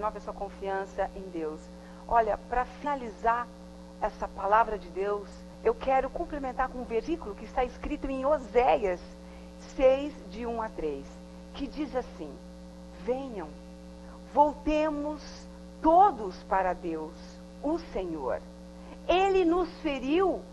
Renove a sua confiança em Deus. Olha, para finalizar essa palavra de Deus, eu quero complementar com um versículo que está escrito em Oséias 6, de 1 a 3, que diz assim: Venham, voltemos todos para Deus, o Senhor. Ele nos feriu,